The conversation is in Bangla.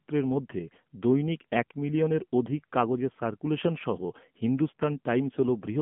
মধ্যে দৈনিক এক মিলিয়নের অধিক কাগজের সার্কুলেশন সহ হিন্দুস্তান টাইম্‌স হল